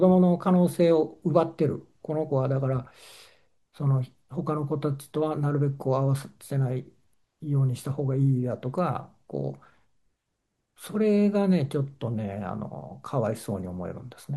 供の可能性を奪ってる。この子はだから、その他の子たちとはなるべくこう合わせないようにした方がいいだとか、こうそれがね、ちょっとね、あの、かわいそうに思えるんです